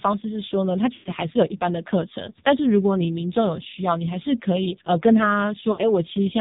方式是说呢，他其还是有一般的课程，但是如果你民众有需要，你还是可以呃跟他说，哎，我其实现